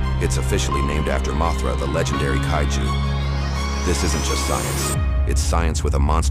It's officially named after Mothra, the legendary kaiju. This isn't just science. It's science with a monster